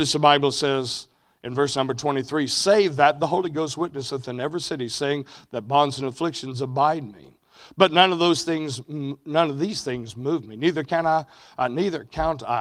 the Bible says in verse number 23 save that the Holy Ghost witnesseth in every city, saying that bonds and afflictions abide me. But none of those things, none of these things move me. Neither can I, uh, neither count